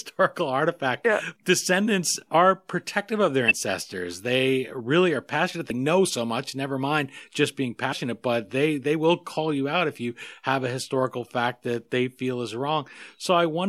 historical artifact. Yeah. Descendants are protective of their ancestors. They really are passionate. They know so much, never mind just being passionate, but they, they will call you out if you have a historical fact that they feel is wrong. So I